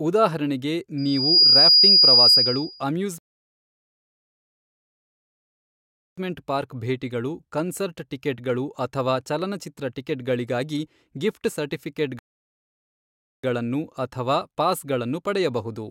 ಉದಾಹರಣೆಗೆ, ನೀವು ರ್ಯಾಫ್ಟಿಂಗ್ ಪ್ರವಾಸಗಳು, ಅಮ್ಯೂಸ್ಮೆಂಟ್ ಪಾರ್ಕ್ ಭೇಟಿಗಳು, ಕನ್ಸರ್ಟ್ ಟಿಕೆಟ್ಗಳು ಅಥವಾ ಚಲನಚಿತ್ರ ಟಿಕೆಟ್ಗಳಿಗಾಗಿ ಗಿಫ್ಟ್ ಸರ್ಟಿಫಿಕೇಟ್ಸ್ಗಳನ್ನು ಅಥವಾ ಪಾಸ್ಗಳನ್ನು ಪಡೆಯಬಹುದು.